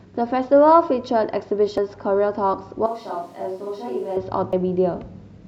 the Festival featured exhibitions career talks workshops and social events on and media